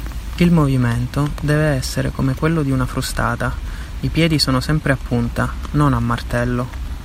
Il movimento deve essere come quello di una frustata. I piedi sono sempre “a punta” (non “a martello”).